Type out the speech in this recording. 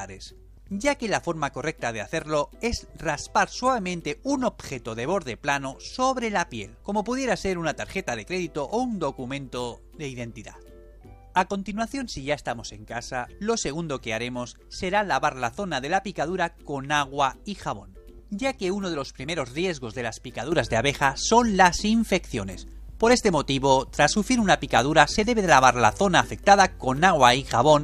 ya que la forma correcta de hacerlo es raspar suavemente un objeto de borde plano sobre la piel, como pudiera ser una tarjeta de crédito o un documento de identidad. A continuación, si ya estamos en casa, lo segundo que haremos será lavar la zona de la picadura con agua y jabón, ya que uno de los primeros riesgos de las picaduras de abeja son las infecciones. Por este motivo, tras sufrir una picadura se debe lavar la zona afectada con agua y jabón